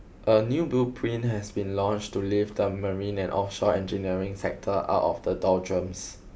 a new blueprint has been launched to lift the marine and offshore engineering sector out of the doldrums